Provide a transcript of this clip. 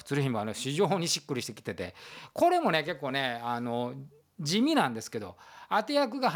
鶴姫は、ね、非常にしっくりしてきててこれもね結構ねあの地味なんですけど当て役がハ